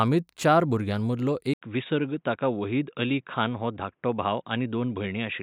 हामीद चार भुरग्यांमदलो एक विसर्ग ताका वहीद अली खान हो धाकटो भाव आनी दोन भयणी